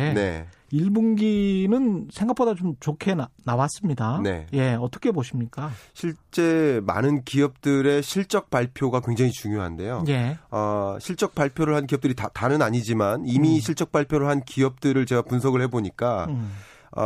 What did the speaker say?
네. 1분기는 생각보다 좀 좋게 나, 왔습니다 네. 예, 어떻게 보십니까? 실제 많은 기업들의 실적 발표가 굉장히 중요한데요. 예. 어, 실적 발표를 한 기업들이 다, 다는 아니지만 이미 음. 실적 발표를 한 기업들을 제가 분석을 해보니까 음.